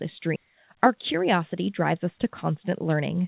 Our curiosity drives us to constant learning,